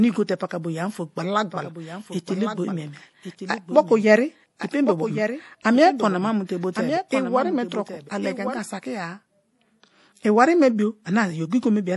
i go te paka boye ane oferi gbala-gbala otela ogbo moku yeri i pembe bo ma a mie korina mu te bote-e iwari me troke a legi anga a sakiyara iwari me bio i ogigo me bo